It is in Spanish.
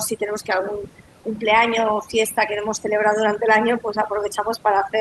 si tenemos que algún cumpleaños o fiesta que no hemos celebrado durante el año, pues aprovechamos para